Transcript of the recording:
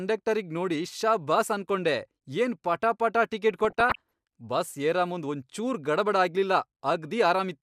ಕಂಡಕ್ಟರಿಗ್ ನೋಡಿ ಶಬ್ಬಾಸ್ ಅನ್ಕೊಂಡೆ ಏನ್ ಪಟಾಪಟಾ ಟಿಕಿಟ್ ಕೊಟ್ಟಾ. ಬಸ್ ಏರಮುಂದ್ ಒಂಚೂರು ಗಡಬಡ ಆಗ್ಲಿಲ್ಲಾ ಅಗ್ದೀ ಆರಾಮಿತ್ತು.